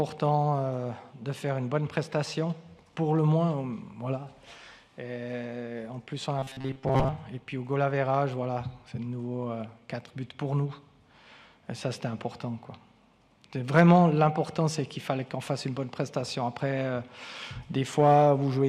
important euh, de faire une bonne prestation, pour le moins, euh, en plus, on a fait des points. Et puis au goal average, voilà, c'est de nouveau quatre buts pour nous. Et ça, c'était important, quoi. Vraiment, l'important, c'est qu'il fallait qu'on fasse une bonne prestation. Après, des fois, vous jouez